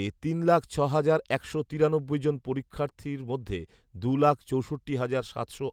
তিন লাখ ছ হাজার একশো তিরানব্বই জন পরীক্ষার্থীর মধ্যে দু লাখ চৌষট্টি হাজার সাতশো